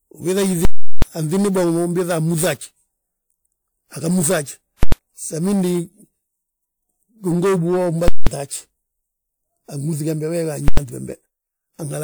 Ubiiŧa yíŧi anŧidni boŋu mo, unbiiŧa anmúŧi haj, aga múŧi haj, samndi gingow biwooye mbagi jeta haj. A gmúŧi gembe wee wi anyaanti bembe, han hala